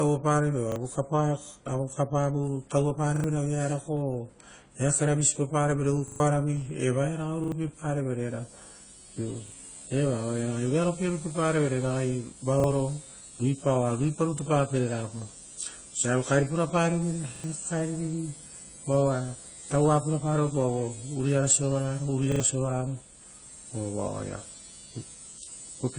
oo avukapaira tauraparevere aue sipopaoro erako oo eakeravi sipo pao ro evaia ragai oruo pieparevere era. evaoaia agai vearo pie rutu parevere vao ruipa oa ruipa rutu papere vosia evo kairi puraparevere eake karirovi tauvar oa ra puraparevo vo uruia soraraia oo vo